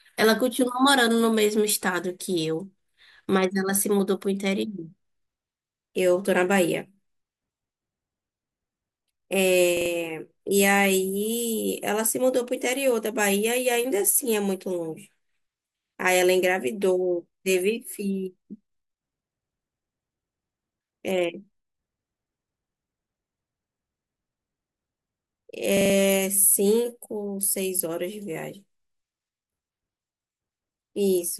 Ela continua morando no mesmo estado que eu, mas ela se mudou para o interior. Eu tô na Bahia. É, E aí, ela se mudou para o interior da Bahia e ainda assim é muito longe. Aí ela engravidou, teve filho. é, É cinco, seis horas de viagem. Isso.